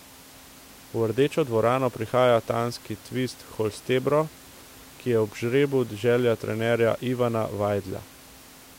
V Rdečo dvorano prihaja danski Tvis Holstebro, ki je bil ob žrebu želja trenerja Ivana Vajdla.